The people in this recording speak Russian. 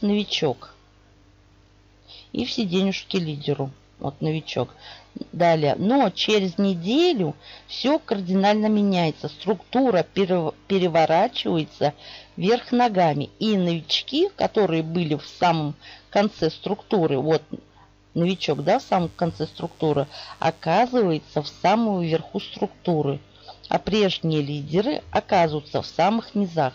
новичок. И все денежки лидеру. Вот новичок. Далее. Но через неделю все кардинально меняется. Структура переворачивается вверх ногами. И новички, которые были в самом конце структуры, вот новичок, да, в самом конце структуры, оказывается в самом верху структуры. А прежние лидеры оказываются в самых низах.